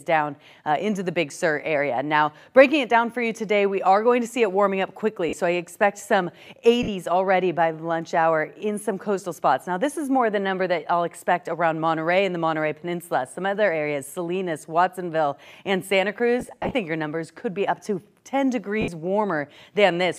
down uh, into the Big Sur area. Now, breaking it down for you today, we are going to see it warming up quickly, so I expect some 80s already by lunch hour in some coastal spots. Now, this is more the number that I'll expect around Monterey and the Monterey Peninsula. Some other areas, Salinas, Watsonville, and Santa Cruz, I think your numbers could be up to 10 degrees warmer than this,